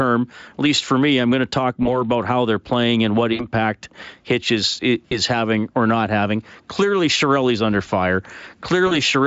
term, at least for me, I'm going to talk about how they're playing and what impact Hitch is, is having or not having. Clearly, Chiarelli's under fire. Clearly, Shirelli